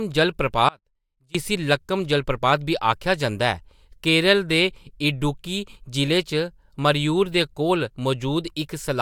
जलप्रपात, जिसी लक्कम जलप्रपात बी आखेआ जंदा ऐ, केरल दे इडुक्की जिले च मरयूर दे कोल मजूद इक